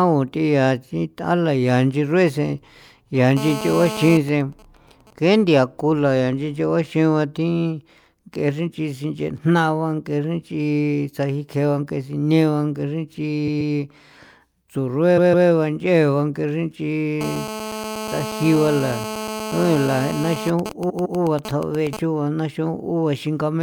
taala anche xrue sen yaa inchin chue sen ngee thia ku landtha ichi ngee thi chri nchexin jna ba kexree nchri tsjayee thi sine ba ngexre rchji tsorue ba nchee ba kexrenchi tsjaji bala lanaixon u thjabechu bana xon ubexingame'e